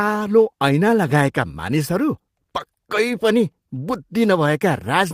कालो ऐना लगाएका मानिसहरू पक्कै पनि बुद्धि नभएका